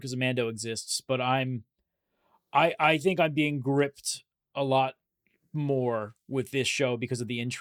because a Mando exists. But I'm, I I think I'm being gripped a lot more with this show because of the intrigue